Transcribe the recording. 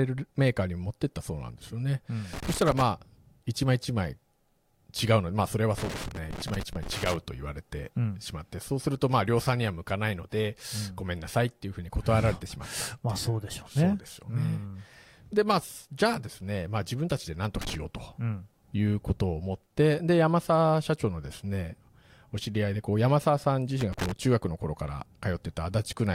ルメーカーに持ってったそうなんですよね。うん、そしたら、まあ、一枚一枚違うので、まあ、それはそうですよね、一枚一枚違うと言われてしまって、うん、そうすると、まあ、量産には向かないので、ごめんなさいっていうふうに断られてしまったまあそうでしょうね。そうでしょうね、で、まあ、じゃあですね、まあ、自分たちで何とかしようということを思って、うん、で、山沢社長のですね、お知り合いで、こう、山沢さん自身が、こう、中学の頃から通ってた足立区内